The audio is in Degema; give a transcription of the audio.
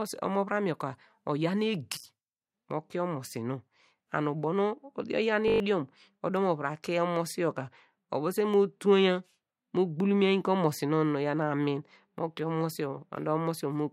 omovuram yor ka oyaw nu egi mo ku omosi nonw, oyor ubo nu oyaw idiom ode va ta kie omosi yor ka obese mo twaya, mo gbulman ke omosi nonw mi oyaw nu amin mo kie omosi yor dor omosi yor ova mo